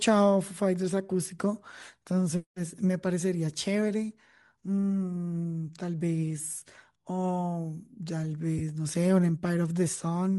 escuchado Foo Fighters acústico, entonces me parecería chévere. Mm, tal vez, o tal vez, no sé, un Empire of the Sun